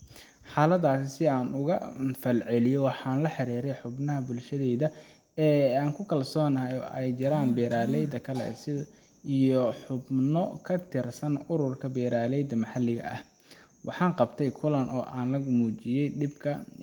Xaaladdaas, si aan uga falceliyo, waxaan la xiriiray xubnaha bulshadayda ee aan ku kalsoonahay, oo ay ku jiraan beeraleyda kale iyo xubno ka tirsan ururka beeraleyda maxalliga ah. Waxaan qabtay kulan yar oo aan ku muujiyey dhibka